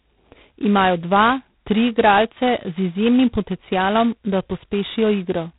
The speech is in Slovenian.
Imajo dva, tri igralce z izjemnim potencialom, da pospešijo igro.